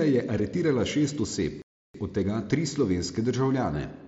je aretirala šest oseb, od tega tri slovenske državljane.